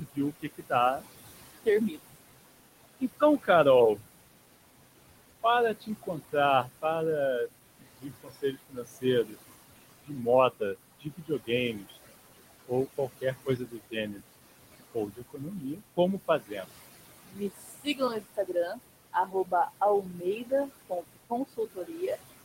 viu o que que dá. Ter mitos. Então, Carol, para te encontrar, para pedir conselhos financeiros de moda, de videogames ou qualquer coisa do gênero, ou de economia, como fazemos? Me sigam no Instagram, almeida.consultoria,